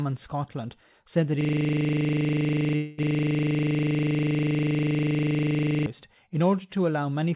Scotland, said that he list in order to allow many